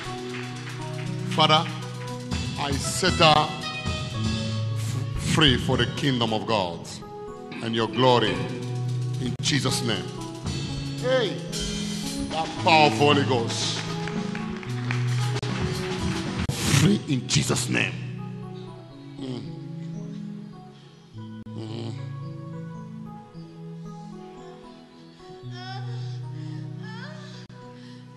Father, I set her free for the kingdom of God and your glory. In Jesus' name. Hey, that powerful Holy Ghost. Free in Jesus' name. Mm.